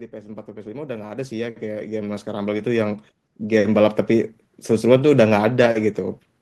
di PS4 atau ps lima udah nggak ada sih ya kayak game Laskar Rumble gitu yang game balap tapi seru-seruan tuh udah nggak ada gitu.